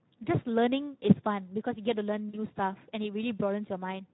just learning is fun because you get to learn new stuff and it really broadens your mind